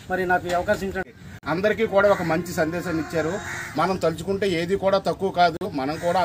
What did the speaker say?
మరి నాకు ఈ అవకాశం అందరికీ కూడా ఒక మంచి సందేశం ఇచ్చారు మనం తలుచుకుంటే ఏది కూడా తక్కువ కాదు మనం కూడా